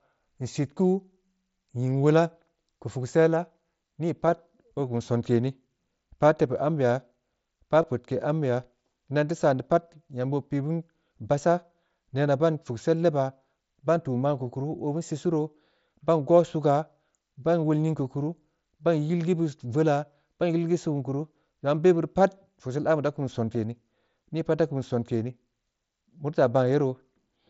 ii sit kuu. nying wolaa, keu puksella. nii pat oo kum sonke ni. npah tebeu ambe ya. pah peudke ambeya. ina nteu san deu pat nyam oo pii beun bassah, nenaa ban puksel lebaa. ban tuu amn keu ku ruu, oo beu sisii roo, baan goh sugaa, baan wol nying keu ku ruu, baan yil gii beud veula. baan yil beud sugn keu ku ruu. zong aah nbeh beurii pat, puksel ambe da kum sonkeya ni, ni pat da kum sonke nii, meuri taa baan ye roo.